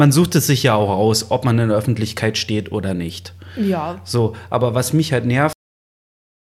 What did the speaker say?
man sucht es sich ja auch aus, ob man in der Öffentlichkeit steht oder nicht. Ja. So, aber was mich halt nervt,